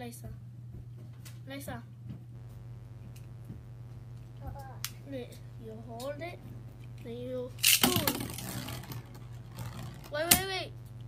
Lisa. Lisa. Uh-uh. You hold it, then you pull.